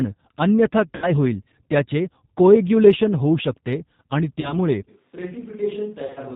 अन्यथा होईल त्याचे कोऐग्यूलेशन होऊ शकते आणि त्यामुळे प्रेसिपिटेशन तयार